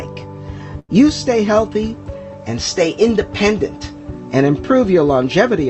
You stay healthy and stay independent and improve your longevity